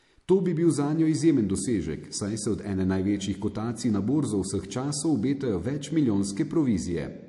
To bi bil zanjo izjemen dosežek, saj se od ene največjih kotacij na borzo vseh časov obetajo večmilijonske provizije.